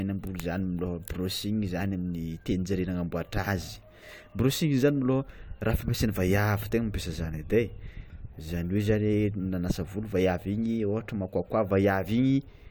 Fanamenam-bolo zany brôshiny zany amin'ny tegninjareo nanagnamboatra azy, brôshiny zany môlô raha fampiasain'ny vaiavy tegna mampiasa zany edy e zany hoe zareo nanasa volo vaiavy igny ôhatra makoakoa o vaiavy igny